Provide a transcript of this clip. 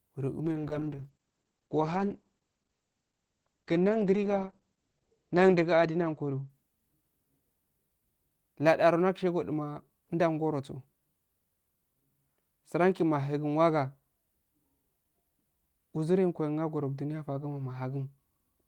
Uro gumen gamdu ken nda duri ga dan duga adi ankodu ladaro nda shago nduma dan goroso siranki mahugun waga usiren ko nya goronduniya fakguma ma hagin